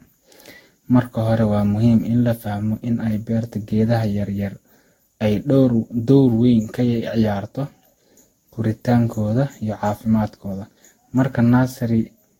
Marka hore, waa muhiim in la fahmo in habaynta geedaha yaryar ay door weyn ka ciyaarto koritaankooda iyo caafimaadkooda. Marka nursery